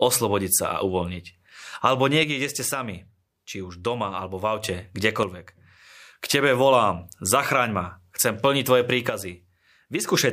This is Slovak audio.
oslobodiť sa a uvoľniť. Alebo niekde, kde ste sami, či už doma alebo v aute, kdekoľvek. K tebe volám, zachráň ma, chcem plniť tvoje príkazy. Vyskúšaj